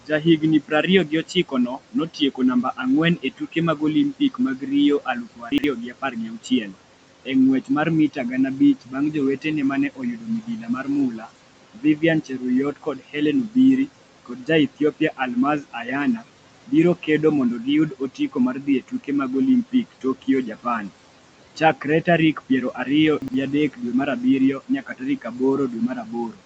Jahigni pir ariyo gi ochiko no, notieko namba ang'wen e Tuke mag Olimpik mag Rio alfu ariyo gi apar gi auchiel e ng'wech mar mita gana abich bang' jowetene - mane oyudo midila mar mula, Vivian Cheruiyot kod Hellen Obiri, kod ja Ethiopia Almaz Ayana - biro kedo mondo giyud otiko mar dhi e tuke mag Olimpik, Tokyo Japan, chakre tarik piero ariyo gi adek dwe mar abiriyo nyaka tarik aboro dwe mar aboro.